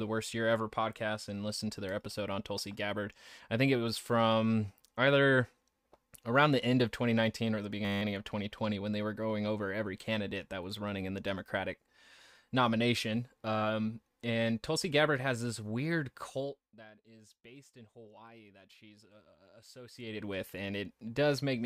the Worst Year Ever podcast and listen to their episode on Tulsi Gabbard. I think it was from either around the end of 2019 or the beginning of 2020 when they were going over every candidate that was running in the Democratic nomination. Um, and Tulsi Gabbard has this weird cult that is based in Hawaii that she's uh, uh associated with, and it does make